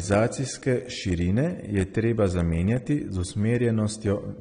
Globalizacijske širine je treba zamenjati z usmerjenostjo